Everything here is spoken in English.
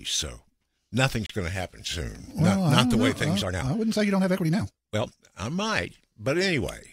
so nothing's going to happen soon. Well, not not the know. way things I, are now. I wouldn't say you don't have equity now. Well, I might, but anyway,